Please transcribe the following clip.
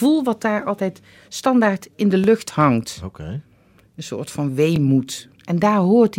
wat daar altijd standaard in de lucht hangt. Oké. Een soort van weemoed. En daar hoort